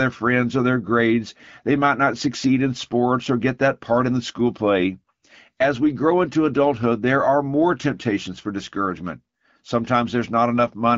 their friends or their grades. They might not succeed in sports or get that part in the school play. As we grow into adulthood, there are more temptations for discouragement. Sometimes there's not enough money